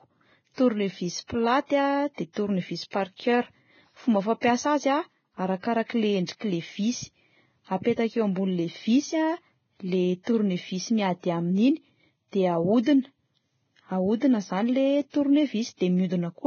tournevis plat a de tournevis parker, fomba fampiasa azy a arakarak'le endrik'le visy, apetaka eo ambonin'le visy a le tournevis miady aminy iny de ahodina, ahodina zany le tournevis de mihodina koa